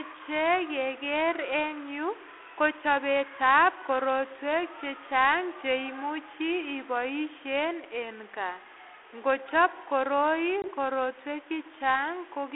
keker en yuu ko chobet ab korotwek chechang cheimuchi iboisien en gaa ngochop koroi korotwek chechang ko